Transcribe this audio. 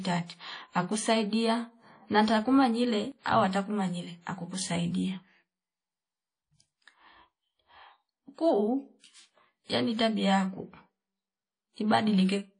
tatu akusaidia nanta kumanyile awanta kumanyile akuku saidia. Nkuu yani tabia yaku ibadilike